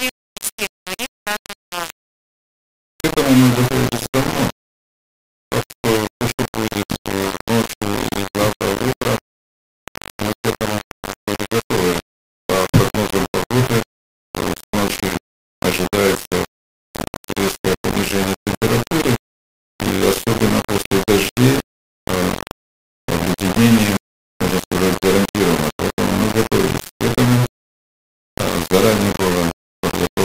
міських доріг та тротуарів. К этому мы готовились давно. Так что то, что будет е, ночью или завтра утром, е, мы к этому были готовы. По прогнозам погоды е, с ночи ожидается резкое понижение температуры, и особенно после дождей э, обледенение можно сказать, гарантированно. Поэтому мы готовились к этому. А, заранее было